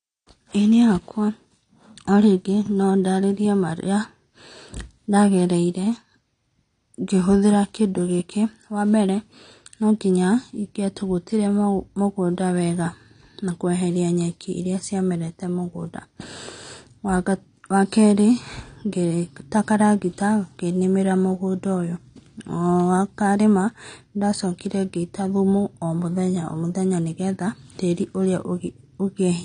Ĩĩ niĩ hakwa o rĩngĩ no ndararĩe marĩa ndagereire ngĩhũthĩra kĩndũ gĩkĩ, wa mbere no ngĩnya ĩgatũgũtĩre mũgũnda wega na kũeherĩa nyekĩ ĩra ciamerete mũgũnda. Wa kerĩ gĩta karagita gakĩnĩmĩra mũgũnda ũyũ o karĩma nĩndacokĩre gĩita thũmũ o mũthenya o mũthenya nĩgetha tarĩ ũrĩa